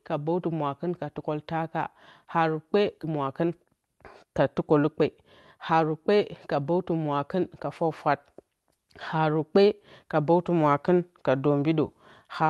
ka bǝwtɨ mwakɨn ka tukǝltaka haru kpe ka mwakɨn ka tukǝlukpe haru kpe ka bǝwtɨ mwakɨn ka fwafwat haru kpe ka bǝwtɨ mwakɨn ka dombidǝ